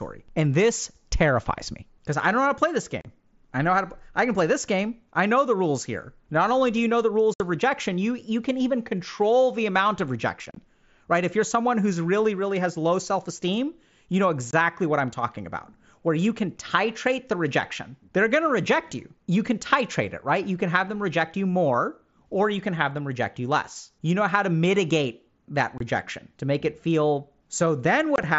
And this terrifies me because I don't know how to play this game. I know how to I can play this game. I know the rules here. Not only do you know the rules of rejection, you you can even control the amount of rejection. Right? If you're someone who's really really has low self-esteem, you know exactly what I'm talking about where you can titrate the rejection. They're going to reject you. You can titrate it, right? You can have them reject you more or you can have them reject you less. You know how to mitigate that rejection to make it feel so then what